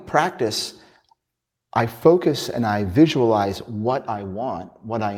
practice, I focus and I visualize what I want, what I